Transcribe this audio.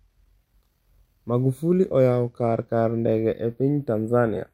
Magufuli oyao kar kar ndege e piny Tanzania